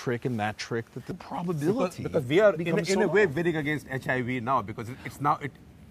trick and that trick. That the probability because, because we are in, in so a way winning against HIV now because it's now it,